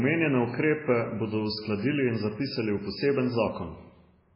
Omenjene ukrepe bodo uskladili in zapisali v poseben zakon.